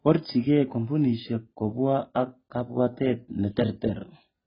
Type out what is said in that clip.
Borchinge kompunishek kobwa ak kabwatet neterter.